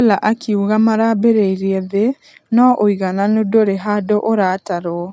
akĩuga maraamberĩria thĩ nũ ũigananu ndũrĩhandũ ũratarwo.